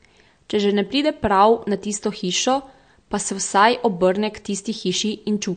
Če že ne pride prav na tisto hišo, pa se vsaj obrne k tisti hiši in